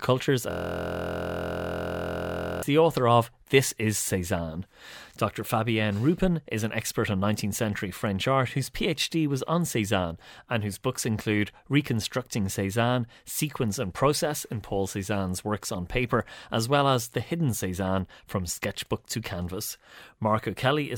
Cultures at the author of this is Cézanne. Dr. Fabienne Ruppen is an expert on 19th century French art whose PhD was on Cézanne and whose books include Reconstructing Cézanne, Sequence and Process in Paul Cézanne's Works on Paper, as well as The Hidden Cézanne from Sketchbook to Canvas. Mark O'Kelly is